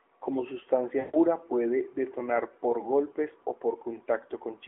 Como sustancia pura puede detonar por golpes o por contacto con